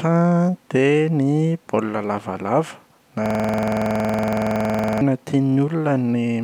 an, dia ny baolina lavalava na tena tian’ny olona ny